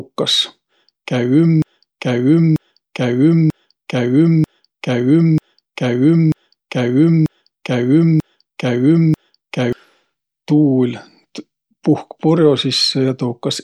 toukas. Käü ümbre tuul puhk pur'o sisse ja toukas